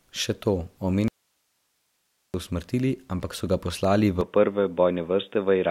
Še to, omenjenega usmrtili, ampak so ga poslali v prve bojne vrste v